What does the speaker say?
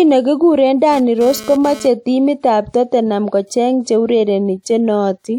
nekikure Danny Rose komeche timit ab Tottenham kocheng cheurereni chenootin.